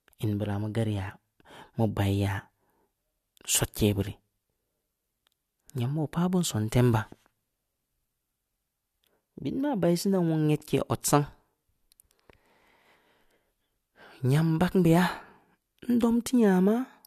in buraa mu garri ya, mu bai yaa, sodke beu rii, nyam oo paa beun son tem baah, bit bai siinaa sang, nyam bagn beyaa, ndom teu nyama,